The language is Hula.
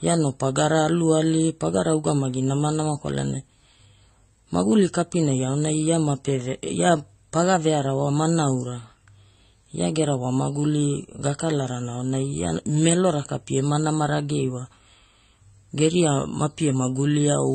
Ia no pagara aluali pagara ugamagi namanama kwalana maguli kapinai aonai ia mapeve ia paga vearawa manaura. Ia gera wamaguli gakalarana aonai ia melo raka pie ma nama rage iwa. Geria mapie maguli ao